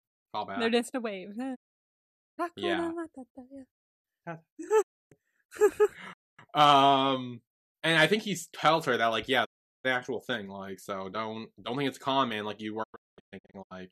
call back. They're just a wave. yeah. um, and I think he tells her that like, yeah, actual thing. Like, so don't don't think it's common like you were originally thinking. Like,